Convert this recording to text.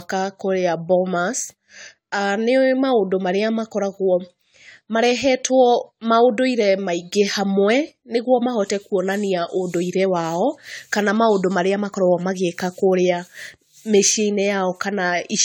mwaka kũrĩa Bomas. Nĩ maũndũ marĩa makoragũo marehetwo maũndũire maingĩ hamwe nĩguo mahote kũonania ũndũire wao kana maũndũ marĩa makoragũo magĩka kũrĩa mĩciĩ-inĩ yao kana